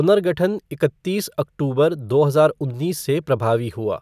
पुनर्गठन इकत्तीस अक्टूबर दो हजार उन्नीस से प्रभावी हुआ।